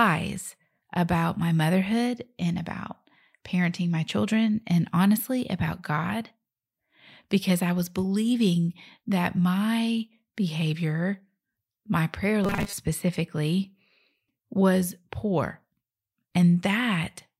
lies about my motherhood and about parenting my children, and honestly, about God, because I was believing that my behavior, my prayer life specifically, was poor. And that